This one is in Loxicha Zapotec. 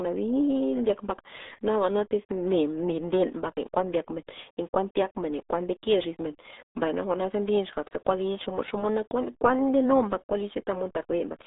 nabil ndyak mbak nabana tyz mne- mne nden mbaka kuan ndyakmen en kuan tyakmen len kuan ndeke xis men mbay na jwa'naza nlin xab za kuan nliy xomod xomod kuan nde nu mbak kuan nly ze tamod ntak be mbak,